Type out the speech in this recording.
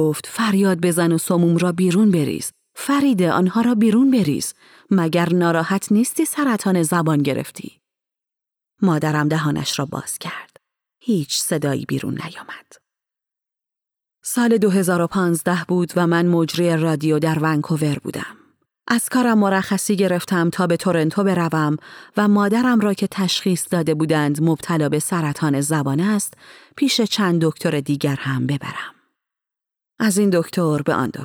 میگفت فریاد بزن و سموم را بیرون بریز. فریده آنها را بیرون بریز. مگر ناراحت نیستی سرطان زبان گرفتی؟ مادرم دهانش را باز کرد. هیچ صدایی بیرون نیامد. سال 2015 بود و من مجری رادیو در ونکوور بودم. از کارم مرخصی گرفتم تا به تورنتو بروم و مادرم را که تشخیص داده بودند مبتلا به سرطان زبان است پیش چند دکتر دیگر هم ببرم. از این دکتر به آن